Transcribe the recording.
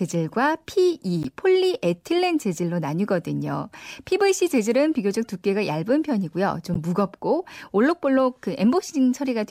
재질과 PE, 폴리에틸렌 재질로 나뉘거든요. PVC 재질은 비교적 두께가 얇은 편이고요. 좀 무겁고 올록볼록 그 엠보싱 처리가